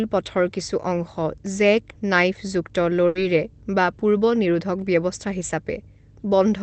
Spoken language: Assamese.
পথৰ কিছু অংশ জেক নাইফযুক্ত লৰিৰে বা পূৰ্ব নিৰোধক ব্যৱস্থা হিচাপে বন্ধ